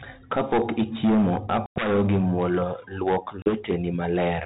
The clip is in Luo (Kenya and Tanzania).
Kapok ichiemo, akwayo gi mwolo, lwok lweteni maler